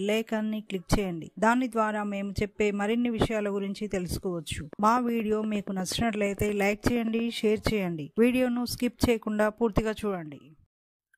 bell icon ని click చేయండి దాని ద్వారా మేము చెప్పే మరిన్ని విషయాల గురించి తెలుసుకోవచ్చు మా వీడియో మీకు నచ్చినట్లయితే లైక్ చేయండి షేర్ చేయండి వీడియోను స్కిప్ చేయకుండా పూర్తిగా చూడండి